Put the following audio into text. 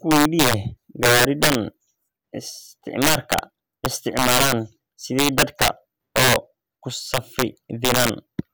Ankuweydiyex, Gawari dhaan iistimarka isticmalaan sidhey dadka oo kusafridhinan?